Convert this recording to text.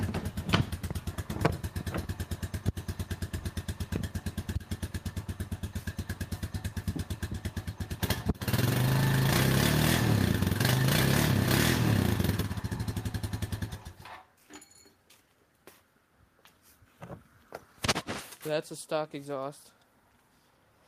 That's a stock exhaust.